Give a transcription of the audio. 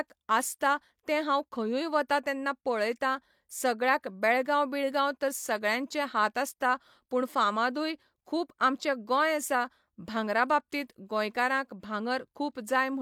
आसता तें हांव खयूंय वता तेन्ना पळयतां सगळ्याक बेळगांव बिळगांव तर सगळ्यांचे हात आसता पूण फामादूय खूब आमचें गोंय आसा भांगरा बाबतींत गोंयकारांक भांगर खूब जाय